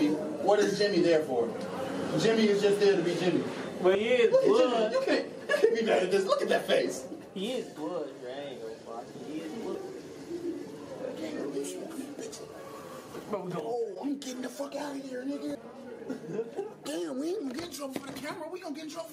What is Jimmy there for? Jimmy is just there to be Jimmy. Well, he is Look blood. You can't, you can't be mad at this. Look at that face. He is blood, right? He is blood. I can't release you, bitch. Bro, no. Oh, I'm getting the fuck out of here, nigga. Damn, we ain't gonna get in trouble for the camera. We gonna get in trouble